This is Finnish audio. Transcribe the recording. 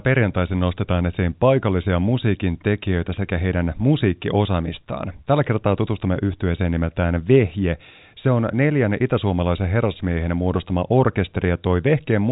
perjantaisin nostetaan esiin paikallisia musiikin tekijöitä sekä heidän musiikkiosaamistaan. Tällä kertaa tutustumme yhtyeeseen nimeltään Vehje. Se on neljän itäsuomalaisen herrasmiehen muodostama orkesteri ja toi Vehkeen